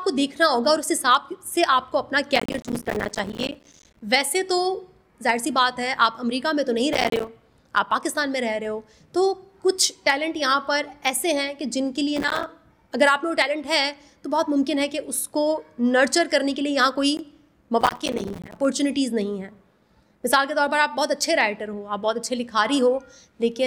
देखना होगा और उस हिसाब से आपको अपना कैरियर चूज़ करना चाहिए वैसे तो जाहिर सी बात है आप अमेरिका में तो नहीं रह रहे हो आप पाकिस्तान में रह रहे हो तो कुछ टैलेंट यहाँ पर ऐसे हैं कि जिनके लिए ना अगर आप में वो टैलेंट है तो बहुत मुमकिन है कि उसको नर्चर करने के लिए यहाँ कोई मौाक़े नहीं हैं अपॉर्चुनिटीज़ नहीं हैं मिसाल के तौर पर आप बहुत अच्छे राइटर हो आप बहुत अच्छे लिखारी हो लेकिन